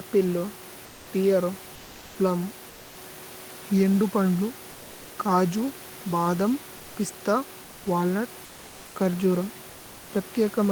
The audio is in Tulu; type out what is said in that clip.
അപില്ലു। പിഏരു, പ്ലുമ്, ഇഏന്ദു പന്ദു, കജു, ബദമ്, പിസ്ഥ, വല്നുത്, കര്ജുര, പ്രഥിയകമയന